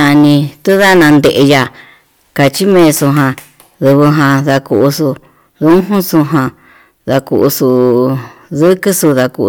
inani tonadan ndeya'a kachi mexo'o ján ndubuján ndakuxu ndujun xun ján ndakuxu ndukuxu ndakuxu